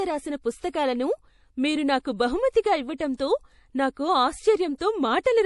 రాసిన పుస్తకాలను మీరు నాకు బహుమతిగా ఇవ్వటంతో నాకు ఆశ్చర్యంతో మాటలు